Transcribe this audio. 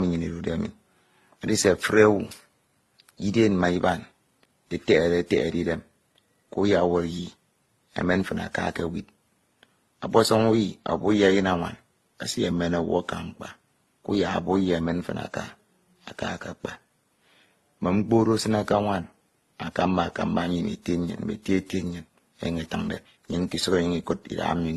nnyin idade mi edi se efuri owu iden ma iban etehe etehede idem, kuyak uyi emen fin aka ekewid, okọpọsoñ uyi ọ akuye efjn anwan esimen owu aka mkpa, kuyak ubuyi emen fin aka aka ekekpa, mme mkpo do esine ke nwan akamba akamba emi ete nnyin mme ete ete nnyin enyuñ etiñde, nnyin nko isuk inyuñ ikud idahaemi nnyin